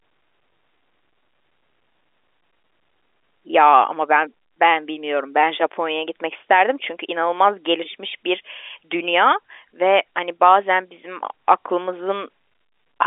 Ya ama ben ben bilmiyorum. Ben Japonya'ya gitmek isterdim çünkü inanılmaz gelişmiş bir dünya ve hani bazen bizim aklımızın